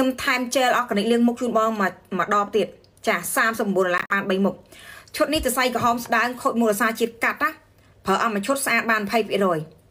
ុំថែមជែលអកនិកលៀងមុខជូនបងមកមកដបទៀតចា39ដុល្លារបាន3មុខឈុតនេះសរសៃក្រហមស្ដើងខូចមូលសារជាតិកាត់ណាប្រើអមឈុតស្អាតបាន20%